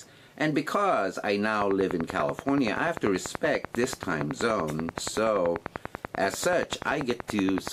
And because I now live in California, I have to respect this time zone. So, as such, I get to